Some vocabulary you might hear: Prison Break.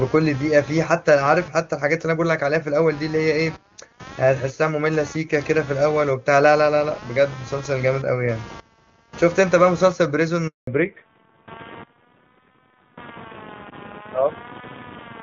بكل دقيقة فيه حتى عارف حتى الحاجات اللي أنا بقول لك عليها في الأول دي اللي هي إيه هتحسها مملة سيكة كده في الأول وبتاع لا لا لا لا بجد مسلسل جامد أوي يعني شفت أنت بقى مسلسل بريزون بريك؟ اه